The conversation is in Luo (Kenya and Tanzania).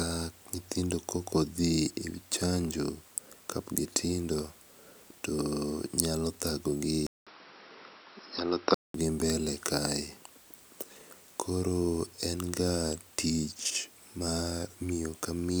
nyithindo kaok odhi e chanjo ka gitindo to nyalo thago gi nyalo thagogi mbele kae koro en ga tich mar miyo ka